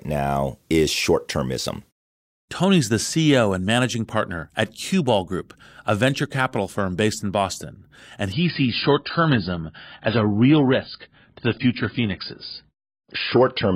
now is short termism. Tony's the CEO and managing partner at Ball Group, a venture capital firm based in Boston, and he sees short termism as a real risk to the future Phoenixes. Short